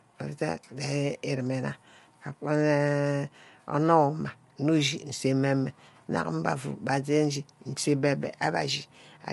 plus je îremena, ornor uma nnushí, nse mmeh mmeh, anor fu winten ishini abe avu nse bebemeh aba achi,